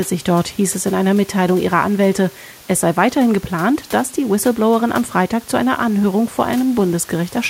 sich dort, hieß es in einer Mitteilung ihrer Anwälte. Es sei weiterhin geplant, dass die Whistleblowerin am Freitag zu einer Anhörung vor einem Bundesgericht